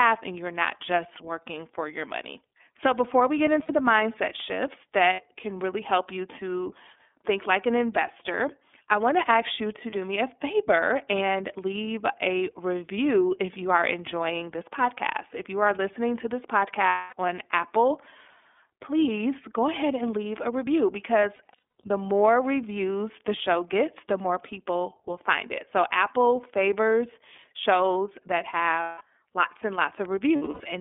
and you're not just working for your money. So, before we get into the mindset shifts that can really help you to think like an investor, I want to ask you to do me a favor and leave a review if you are enjoying this podcast. If you are listening to this podcast on Apple, please go ahead and leave a review because the more reviews the show gets, the more people will find it. So Apple favors shows that have lots and lots of reviews and